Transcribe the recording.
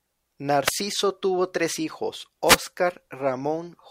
Narciso tuvo tres hijos, Óscar Ramón,